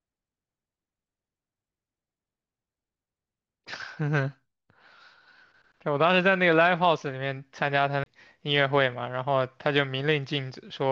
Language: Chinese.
对，我当时在那个 live house 里面参加他那音乐会嘛，然后他就明令禁止